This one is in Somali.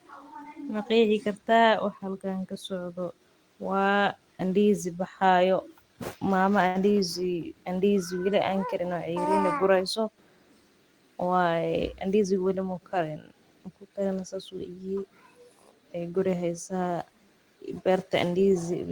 Ma qeexi kartaa waxa halkan kasocdo waa ndizi baxaayo asaga oo karin.